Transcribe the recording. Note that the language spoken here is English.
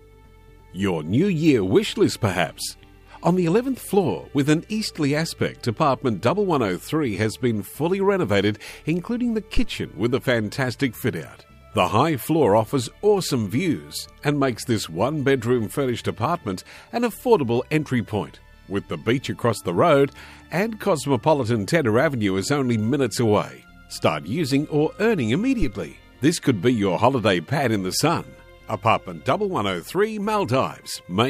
Your New Year wish list, perhaps? On the 11th floor, with an easterly aspect, apartment 1103 has been fully renovated, including the kitchen with a fantastic fit out. The high floor offers awesome views and makes this one bedroom furnished apartment an affordable entry point, with the beach across the road and cosmopolitan Tedder Avenue is only minutes away. Start using or earning immediately. This could be your holiday pad in the sun apartment 103, Maldives, Main